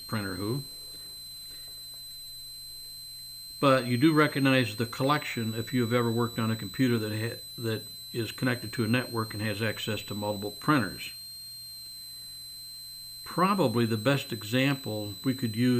printer who but you do recognize the collection if you have ever worked on a computer that, that is connected to a network and has access to multiple printers. Probably the best example we could use